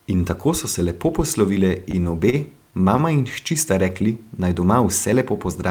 In tako so se lepo poslovile, in obe, mama in hči sta rekli, naj doma vse lepo pozdravi.